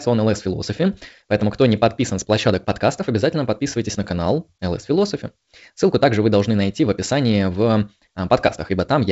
он LS Philosophy. Поэтому, кто не подписан с площадок подкастов, обязательно подписывайтесь на канал LS Philosophy. Ссылку также вы должны найти в описании в а, подкастах, ибо там я